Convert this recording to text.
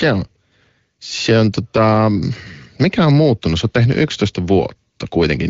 on, se on tota, mikä on muuttunut? Sä oot tehnyt 11 vuotta kuitenkin,